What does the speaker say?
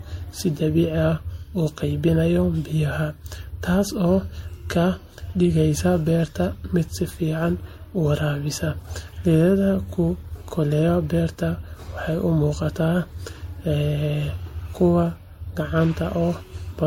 qeybinayo beerta, tas oo ka digeysa beerta miid si fican uwarabisa, beerta waxee u muqataa